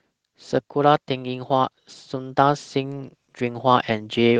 Sakura Teng Ying Hua Santokh Singh Grewal and J R